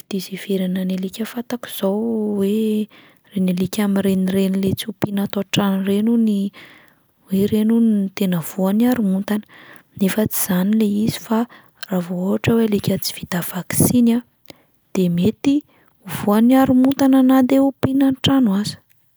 hevi-diso iheverana ny alika fantako izao hoe: ny alika mirenireny tsy ompiana ato an-trano ireny hony, hoe ireny hono no tena voan'ny haromontana nefa tsy zany 'lay izy fa raha vao ohatra hoe alika tsy vita vaksiny a, de mety ho voan'ny haromontana na de ompiana an-trano aza.